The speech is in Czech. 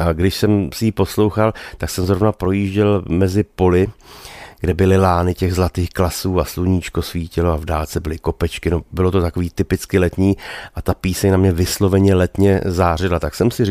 a když jsem si ji poslouchal, tak jsem zrovna projížděl mezi poli kde byly lány těch zlatých klasů a sluníčko svítilo a v dálce byly kopečky. No, bylo to takový typicky letní a ta píseň na mě vysloveně letně zářila. Tak jsem si